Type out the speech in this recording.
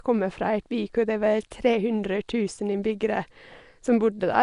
kommer fra et by hvor det er vel tre hundre tusen innbyggere som bodde der.